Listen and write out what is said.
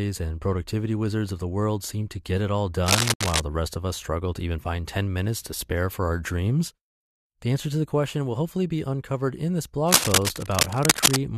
and productivity wizards of the world seem to get it all done while the rest of us struggle to even find 10 minutes to spare for our dreams? The answer to the question will hopefully be uncovered in this blog post about how to create